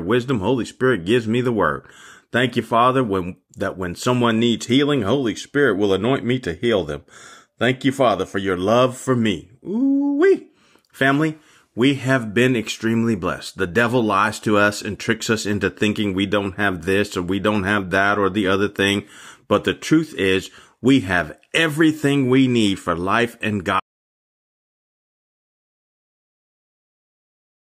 of wisdom, Holy Spirit gives me the word. Thank you, Father, when, that when someone needs healing, Holy Spirit will anoint me to heal them. Thank you, Father, for your love for me. Ooh-wee. Family, we have been extremely blessed. The devil lies to us and tricks us into thinking we don't have this or we don't have that or the other thing. But the truth is we have everything we need for life and